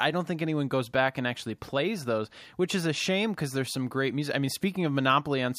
i don't think anyone goes back and actually plays those which is a shame because there's some great music i mean speaking of monopoly on